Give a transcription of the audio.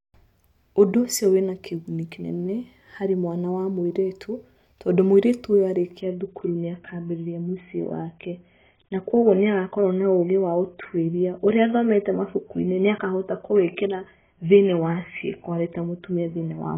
Ũndũ ũci ũcio wĩnakĩguni kĩnene harĩ mwana wa mwĩirĩtu tondũ mwĩirĩtu ũyũ arĩkia thukuru nĩakambĩrĩria mũciĩ wake na kuogwo nĩagakorwo na ũgĩ wa ũtuĩria ũrĩa athomete mabuku-inĩ nĩakahota kũwĩkĩra thĩiniĩ wa ciĩko arĩta mũtumia thĩiniĩ wa